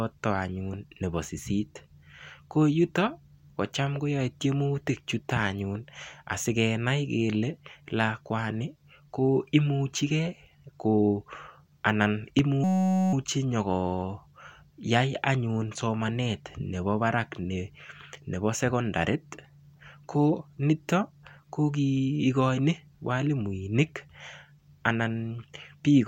yotok anyun ko sisit ko yutok kocham koyae tiemutik chutok anyun asikenai anyun kele lakwani ko imuchi gei anan imuchi nyikoyai anyun somanet nepo barak nepo sekondarit ko nitok kogi igoini walimuinik anan piko